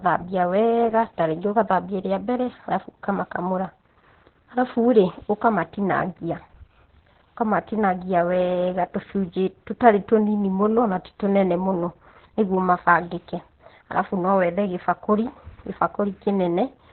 Ũkamathambia wega, tarĩngĩ ũgathambia rĩambere, arabu ũkamakamũra. Arabu rĩ, ũkamatinangia, ũkamatinangia wega tũcunjĩ tũtarĩ tũnini mũno, na titũnene mũno, nĩguo mabangĩke, arabu nowethe gĩbakũri, gĩbakũri kĩnene,